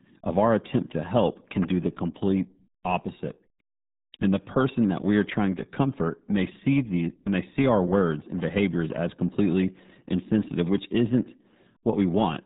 of our attempt to help can do the complete opposite. And the person that we are trying to comfort may see the may see our words and behaviors as completely insensitive, which isn't what we want.